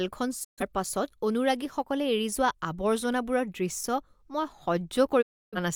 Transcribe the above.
খেলখন চোৱাৰ পাছত অনুৰাগীসকলে এৰি যোৱা আৱৰ্জনাবোৰৰ দৃশ্য মই সহ্য